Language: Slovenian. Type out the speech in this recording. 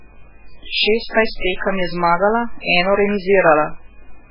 Šestnajst tekem je zmagala, eno remizirala.